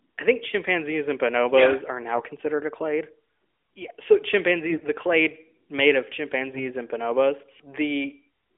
I think chimpanzees and bonobos yeah. are now considered a clade. Yeah, so chimpanzees, the clade made of chimpanzees and bonobos, the